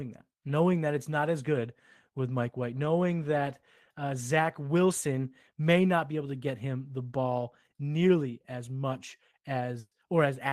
that, knowing that it's not as good with Mike White, knowing that uh, Zach Wilson may not be able to get him the ball nearly as much as, or as